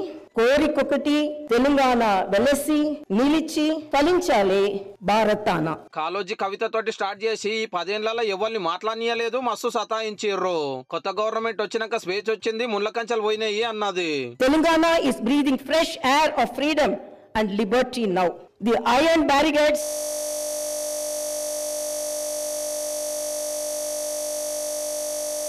కోరికొకటి తెలంగాణ వెలసి నిలిచి ఫలించాలి భారతాన కాలోజీ కవితతోటి స్టార్ట్ చేసి పదేళ్ళ ఎవరిని మాట్లాడియలేదు మస్తు సతాయించిర్రు కొత్త గవర్నమెంట్ వచ్చినాక స్వేచ్ వచ్చింది ముళ్ళకంచెలు పోయినాయి అన్నది Telangana is breathing fresh air of freedom and liberty now the iron barricades